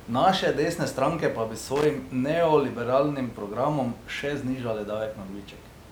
Naše desne stranke pa bi s svojim neoliberalnim programom še znižale davek na dobiček.